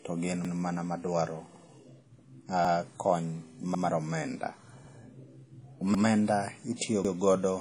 to gin mana madwaro kony mar omenda. Omenda itiyogodo